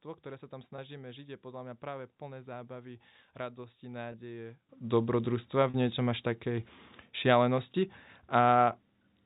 ktoré sa tam snažíme žiť, je podľa mňa práve plné zábavy, radosti, nádeje, dobrodružstva, v niečom až takej šialenosti. A